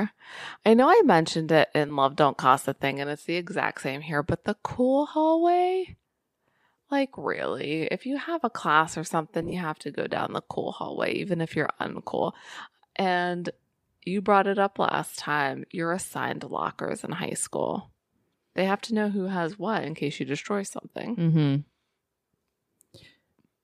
I know I mentioned it in Love Don't Cost a Thing, and it's the exact same here, but the cool hallway. Like, really, if you have a class or something, you have to go down the cool hallway, even if you're uncool. And you brought it up last time. You're assigned lockers in high school. They have to know who has what in case you destroy something. Mm-hmm